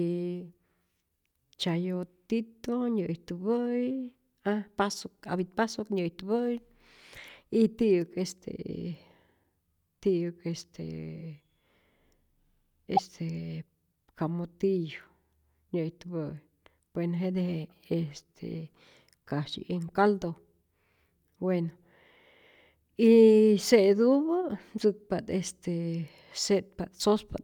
chayotito nyä'ijtupä'i, aj pasok apitpasok nyä'ijtupä'i, y ti'yäk este, tiyä'k este, este camotillu nyä'ijtupä', bueno jete je este kasyi en caldo, bueno y se'tupä ntzäkpa't este se'tpa't sospa't